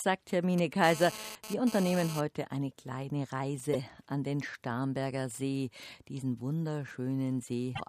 sagt Hermine Kaiser. Wir unternehmen heute eine kleine Reise an den Starnberger See, diesen wunderschönen See